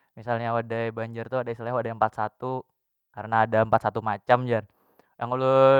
misalnya wadai banjar tu ada istilahnya wadai empat satu karna ada empat satu macam jar yang ulun